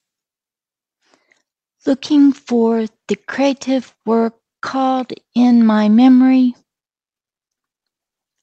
Looking for the crative work called In my memory